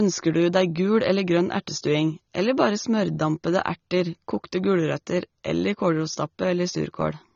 Ønsker du deg gul eller grønn ertestuing - eller bare smørdampede erter, kokte gulrøtter eller kålrotstappe eller surkål?